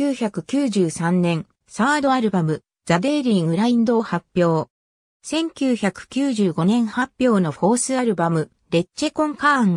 1993年、サードアルバム、ザ・デイリー・グラインドを発表。1995年発表のフォースアルバム、レッチェ・コンカー